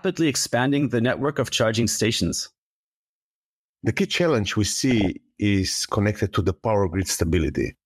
rapidly expanding the network of charging stations? The key challenge we see is connected to the power grid stability.